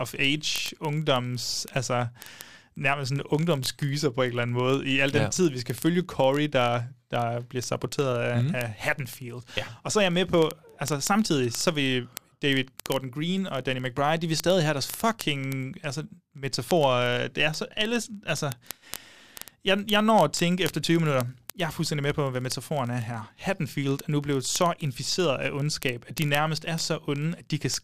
of age, ungdoms, altså nærmest sådan ungdomsgyser på en eller anden måde, i al den ja. tid, vi skal følge Corey, der, der bliver saboteret af, mm. af Haddonfield. Ja. Og så er jeg med på, altså samtidig, så vil David Gordon Green og Danny McBride, de vil stadig have deres fucking altså, metaforer. Det er så alle... Altså, jeg, jeg når at tænke efter 20 minutter, jeg er fuldstændig med på, hvad metaforen er her. Haddonfield er nu blevet så inficeret af ondskab, at de nærmest er så onde, at de kan